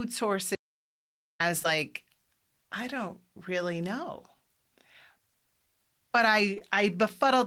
sources? I was like, I don't really know but I, I befuddled